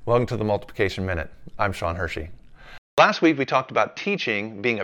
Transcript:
welcome to the Multiplication Minute. I'm Sean Hershey. Last week we talked about teaching being a